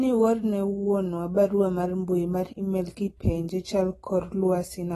ni uorne wuonwa barua mar mbui mar email kipenje chal kor lwasi